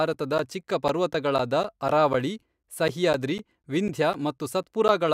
ಭಾರತದ ಚಿಕ್ಕ ಪರ್ವತಗಳಾದ ಅರಾವಳಿ, ಸಹ್ಯಾದ್ರಿ, ವಿಂಧ್ಯ ಮತ್ತು ಸತ್ಪುರಾಗಳ